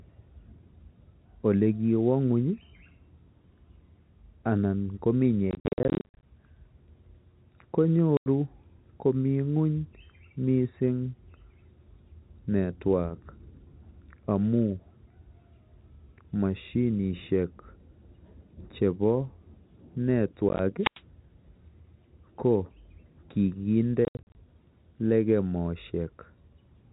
olekiwo ng'ony anan kominye keel konyoru komi ng'ony mising network amu mashinishiek chebo network ko kikinde lekemosiek.